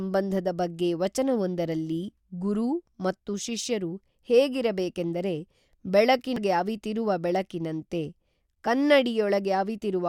ಸಂಬಂಧದ ಬಗ್ಗೆ ವಚನವೊಂದರಲ್ಲಿ ಗುರು, ಮತ್ತು, ಶಿಷ್ಯರು ಹೇಗಿರಬೇಕೆಂದರೆ ಬೆಳಕಿನೊಳಗೆ ಅವಿತಿರುವ ಬೆಳಕಿನಂತೆ, ಕನ್ನಡಿಯೊಳಗೆ ಅವಿತಿರುವ